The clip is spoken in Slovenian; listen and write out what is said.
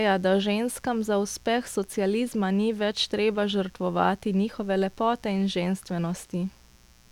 da ženskam za uspeh socializma ni več treba žrtvovati njihove lepote in ženstvenosti.